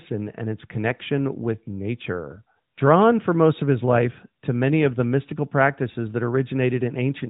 medicine and its connection with nature. Drawn for most of his life to many of the mystical practices that originated in ancient